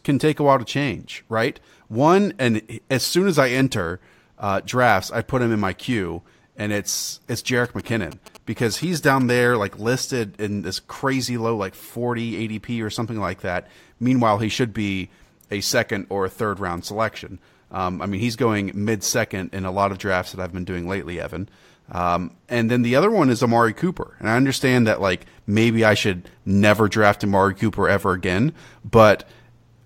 can take a while to change, right? One, and as soon as I enter uh, drafts, I put him in my queue, and it's it's Jerick McKinnon because he's down there like listed in this crazy low like 40 ADP or something like that. Meanwhile, he should be a second or a third round selection. Um, I mean, he's going mid second in a lot of drafts that I've been doing lately, Evan. Um, and then the other one is Amari Cooper. And I understand that, like, maybe I should never draft Amari Cooper ever again. But